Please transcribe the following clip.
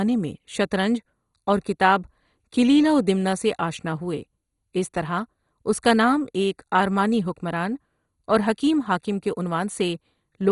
میں شطرنج اور کتاب کلیلہ ودمنہ سے آشنا ہوئے اس طرح اس کا نام ایک آرمانی حکمران اور حکیم حاکم کے عنوان سے